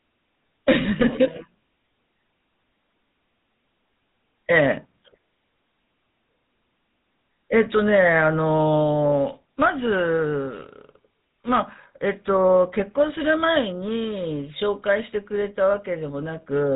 ええ。えっとね、あのーまず、まあ、えっと、結婚する前に紹介してくれたわけでもなく、